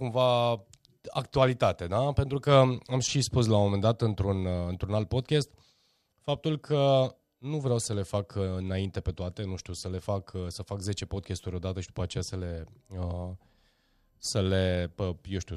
cumva actualitate, da? Pentru că am și spus la un moment dat într-un, uh, într-un alt podcast, uh, Faptul că nu vreau să le fac uh, înainte pe toate, nu știu, să le fac, uh, să fac 10 podcasturi odată și după aceea să le, uh, să le, eu știu,